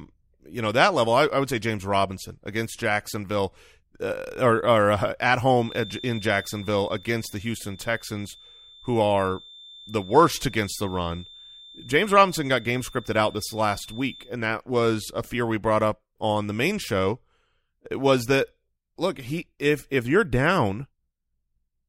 you know that level, I, I would say James Robinson against Jacksonville. Uh, or, or uh, at home at, in Jacksonville against the Houston Texans, who are the worst against the run. James Robinson got game scripted out this last week, and that was a fear we brought up on the main show. It was that look, he if if you're down,